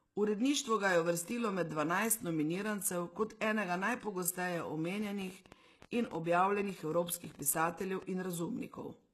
Uredništvo ga je uvrstilo med dvanajst nominirancev kot enega najpogosteje omenjenih in objavljenih evropskih pisateljev in razumnikov.